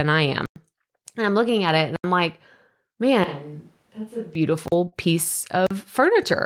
than I am. And I'm looking at it and I'm like, "Man, that's a beautiful piece of furniture."